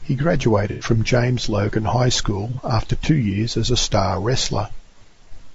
He graduated from James Logan High School after two years as a star wrestler.